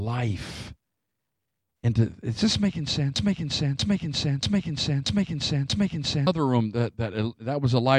life into. Is this making sense? another room that, that that was Elijah.